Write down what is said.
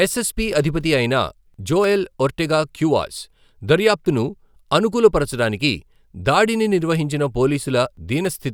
SSP అధిపతి అయిన Joel Ortega Cuevas, దర్యాప్తును అనుకూల పరచడానికి దాడిని నిర్వహించిన పోలీసుల దీన